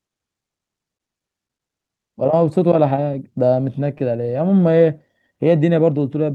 ولا مبسوط ولا حاجه ده متنكد عليا المهم ايه هي الدنيا برضو قلت له يا